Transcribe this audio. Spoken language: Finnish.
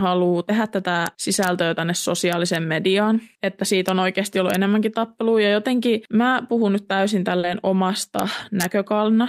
haluu tehdä tätä sisältöä tänne sosiaaliseen mediaan, että siitä on oikeasti ollut enemmänkin tappelua ja jotenkin mä puhun nyt täysin tälleen omasta näkökannasta,